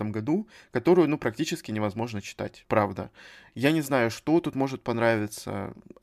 году, которую, ну, практически невозможно читать, правда. Я не знаю, что тут может понравиться.